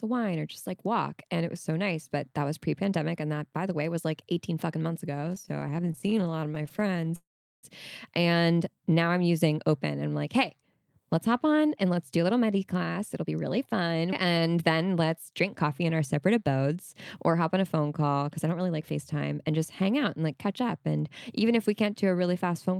of wine or just like walk. And it was so nice. But that was pre pandemic. And that, by the way, was like 18 fucking months ago. So I haven't seen a lot of my friends. And now I'm using Open and I'm like, hey, let's hop on and let's do a little medi class. It'll be really fun. And then let's drink coffee in our separate abodes or hop on a phone call because I don't really like FaceTime and just hang out and like catch up. And even if we can't do a really fast phone